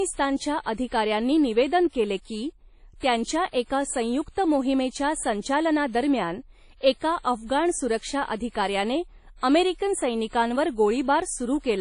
अफगाणिस्तानच्या अधिकाऱ्यांनी निवेदन केले की, त्यांच्या एका संयुक्त मोहिमेच्या संचालनादरम्यान एका अफगाण सुरक्षा अधिकाऱ्याने अमेरिकन सैनिकांवर गोळीबार सुरू केला.